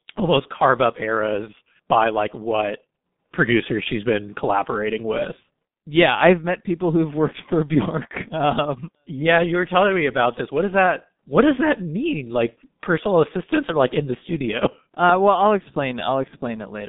almost carve up eras by like what producers she's been collaborating with. Yeah, I've met people who've worked for Bjork. Um, yeah, you were telling me about this. does that? What does that mean? Like personal assistants or like in the studio? Uh, well, I'll explain. I'll explain it later.